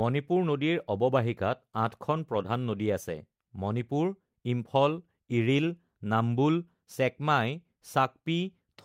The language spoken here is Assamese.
মণিপুৰ নদীৰ অৱবাহিকাত আঠখন প্ৰধান নদী আছে- মণিপুৰ, ইম্ফল, ইৰিল, নাম্বুল, ছেকমাই, চাক্পী,